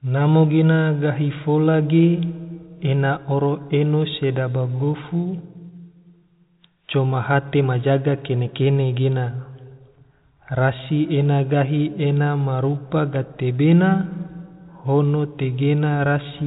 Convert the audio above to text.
Namo gena, gahi fola ge ena oro eno sedaba gofu, coma hate ma jaga kene-kene gena, rasi ena gahi ena ma rupa gatebena hono tegena rasi,